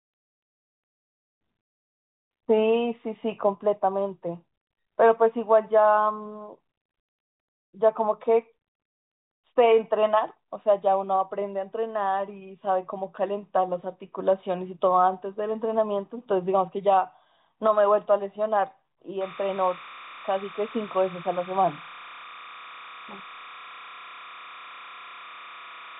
Sí, sí, sí, completamente. Pero pues igual ya, mm, ya como que sé entrenar, o sea, ya uno aprende a entrenar y sabe cómo calentar las articulaciones y todo antes del entrenamiento, entonces digamos que ya no me he vuelto a lesionar y entreno casi que cinco veces a la semana.